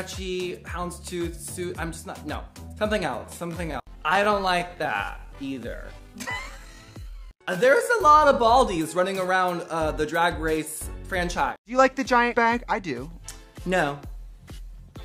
stretchy, houndstooth, suit. I'm just not, no. Something else, something else. I don't like that either. There's a lot of baldies running around uh, the drag race franchise. Do you like the giant bag? I do. No.